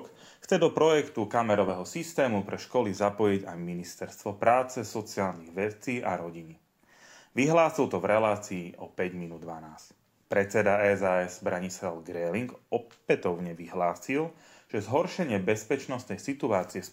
chce do projektu kamerového systému pre školy zapojiť aj Ministerstvo práce, sociálnych vecí a rodiny. Vyhlásil to v relácii o 5 minút 12. Predseda SAS Branislav Greling opätovne vyhlásil, že zhoršenie bezpečnostnej situácie